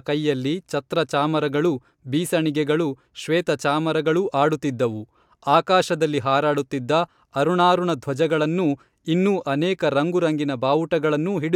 ಕೈಯಲ್ಲಿ ಛತ್ರ ಚಾಮರಗಳೂ ಬೀಸಣಿಗೆಗಳೂ ಶ್ವೇತ ಚಾಮರಗಳೂ ಆಡುತ್ತಿದ್ದವು ಆಕಾಶದಲ್ಲಿ ಹಾರಾಡುತ್ತಿದ್ದ ಅರುಣಾರುಣಧ್ವಜಗಳನ್ನೂ ಇನ್ನೂ ಅನೇಕ ರಂಗು ರಂಗಿನ ಬಾವುಟಗಳನ್ನೂ